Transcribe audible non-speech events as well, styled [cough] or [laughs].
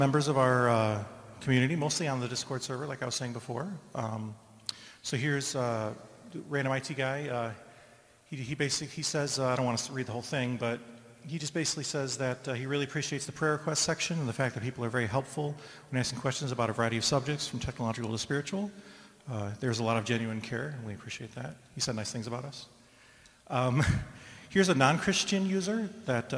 members of our uh, community, mostly on the Discord server, like I was saying before. Um, so here's uh, random IT guy. Uh, he, he basically he says, uh, I don't want to read the whole thing, but he just basically says that uh, he really appreciates the prayer request section and the fact that people are very helpful when asking questions about a variety of subjects, from technological to spiritual. Uh, there's a lot of genuine care, and we appreciate that. He said nice things about us. Um, [laughs] here's a non-Christian user that